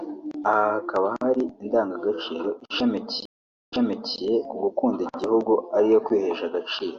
Aha hakaba hari indagagaciro ishamikiye ku Gukunda igihugu ariyo ‘Kwihesha agaciro’